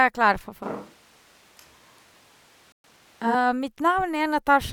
Mitt navn er Natasa